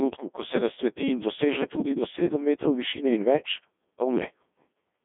trenutku, ko se razcveti in doseže tudi do sedem metrov višine in več, pa umre.